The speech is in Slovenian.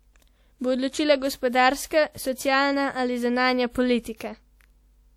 Bo odločilna gospodarska, socialna ali zunanja politika?